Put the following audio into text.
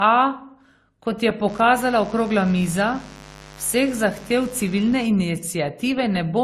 A, kot je pokazala okrogla miza, vseh zahtev civilne iniciative ne bo